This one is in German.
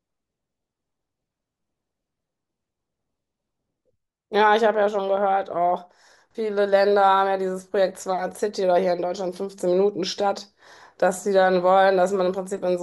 Ja, ich habe ja schon gehört, auch viele Länder haben ja dieses Projekt Smart City oder hier in Deutschland 15 Minuten Stadt, dass sie dann wollen, dass man im Prinzip in so